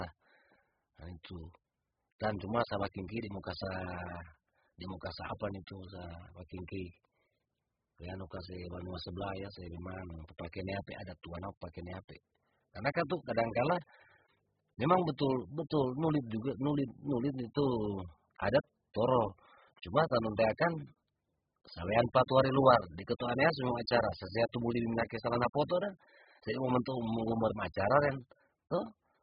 aitu tan cuma samakin kiri mokasa de mokasa apane tu sa making kei weanu kase wanua sebla ya sebe mang papakenea pe adat tuana pakenea pekarna karna katu kadangkala memang betul betul nulit juga nulit nulit di tu adat toro cuma tanun teakan sawean patuari luar diketuanea somo acara seseatumi bliminake salana poto' dang se' mu mentuumumenger acara ren toh.